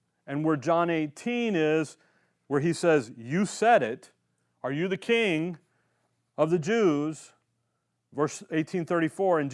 And where John 18 is, where he says, You said it. Are you the king of the Jews? Verse 1834, and